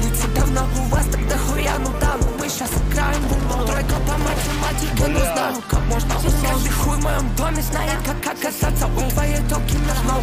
длится давно У вас тогда хуя, ну да Ну мы сейчас играем в умно хватит, он узнал, как можно узнать, Каждый хуй в моем доме знает, как оказаться у твоей топки